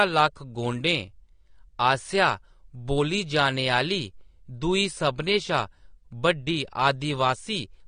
लक्ख गोंडें आस्सेआ बोल्ली जाने आह्‌‌‌ली दूई सभनें शा बड्डी आदिबासी